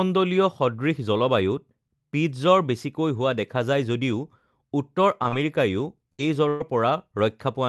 গ্ৰীষ্মমণ্ডলীয়-সদৃশ জলবায়ুত পীত জ্বৰ বেছিকৈ হোৱা দেখা যায় যদিও উত্তৰ আমেৰিকাইও এই জ্বৰৰ পৰা ৰক্ষা পোৱা